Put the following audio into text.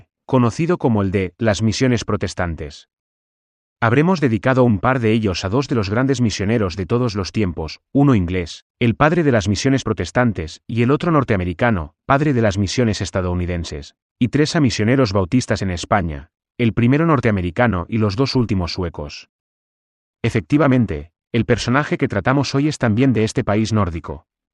conocido como el de las misiones protestantes. Habremos dedicado un par de ellos a dos de los grandes misioneros de todos los tiempos, uno inglés, el padre de las misiones protestantes, y el otro norteamericano, padre de las misiones estadounidenses, y tres a misioneros bautistas en España, el primero norteamericano y los dos últimos suecos. Efectivamente, el personaje que tratamos hoy es también de este país nórdico,